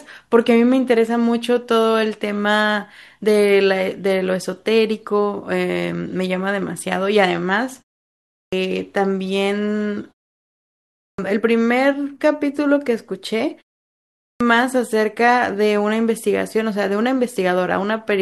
porque a mí me interesa mucho todo el tema de, la- de lo esotérico, em, me llama demasiado y además... eh, también Em, el primer capítulo que escuché fue más acerca de una investigación, o sea, de una investigadora, una